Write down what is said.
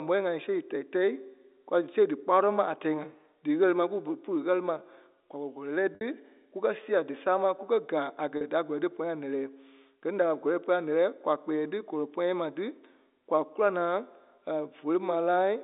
ɓɔ̂i-ŋai see tɛ-tɛ̂i kwa dí see díkpulo ma a tɛɛ-ŋai dí ɣɛli maa pu- pu dí ɣɛli ma. Kwa kɛ́ kɔlɔi lɛ tí, kúkɛ sia dísama ma kúkɛ káa a kɛ̀ da kɔlɔi tí pɔyɛ a nɛ̀lɛɛ. Gɛ-ní da kɛ́ kɔlɔi pɔyɛ a nɛ̀lɛɛ, kwa kpɛɛ tí kɔlɔi pɔ̃yɛ maa tí, kwa kula naa fólo maa láa